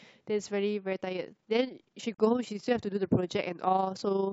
then it's really very tired then she go home she still have to do the project and all so